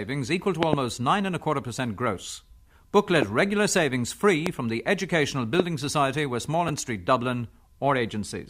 savings equal to almost 9.25% gross. Booklet Regular Savings Free from the Educational Building Society, Westmoreland Street, Dublin, or agencies.